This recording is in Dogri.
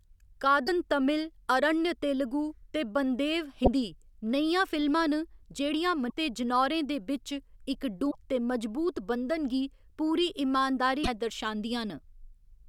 कादन तमिल, अरण्य तेलुगु ते बंदेव हिंदी नेहियां फिल्मां न जेह्‌‌ड़ियां ते जनौरें दे बिच्च इक ते मजबूत बंधन गी पूरी इमानदारी दर्शांदियां न।